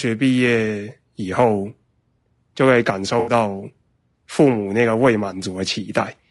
学毕业以后，就会感受到父母那个未满足的期待，